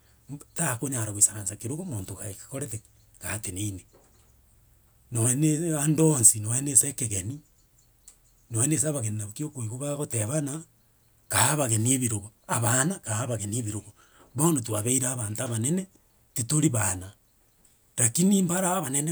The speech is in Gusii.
takonyara koisaransa kerogo monto gaekorete ki, gateneine. Nonye ande onsi, nonye ase ekegeni, nonye ase abageni naboki okoigwa bagoteba ng'a, kae abageni ebirogo, abana kae abageni ebirogo. Bono twabeire abanto abanene, titori bana, lakini mbare abanene